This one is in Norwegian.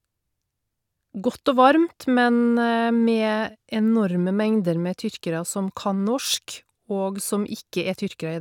Godt og varmt, men med enorme mengder med tyrkere som kan norsk, og som ikke er tyrkere i